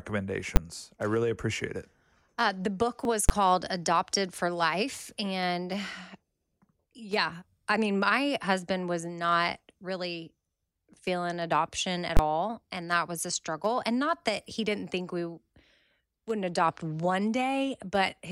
recommendations? I really appreciate it. Uh, the book was called Adopted for Life. And yeah, I mean, my husband was not really feeling adoption at all. And that was a struggle. And not that he didn't think we wouldn't adopt one day, but